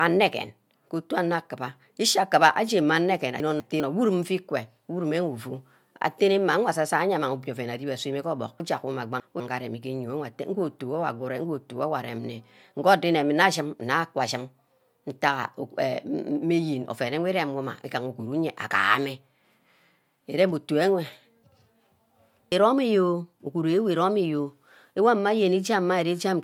aregen ke otu anor anor akiba ishi akiba, aje- mma anegen arene onor wudeme ifu queh ifu atene-ma asa-sai ouen amang ouen aseh mmeh fee obuck worgeh abang ngee aremi gee eyio-wor nteh ugo otu wor ngo otu wor awor arem-nni ngoni iremi nne ashin nna akwa ashin ntagha ouen wi iremuma who gaha uguru iye agah-mmeh iren otu enwe irome iyoi oh, uguru enwe iromi yo-oh, woma ayene ijam